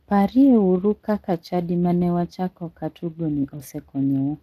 Parieuru kaka chadi mane wachako ka tugoni osekonyowa.